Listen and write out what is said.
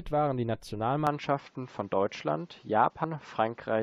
waren die Nationalmannschaften von Deutschland, Japan, Frankreich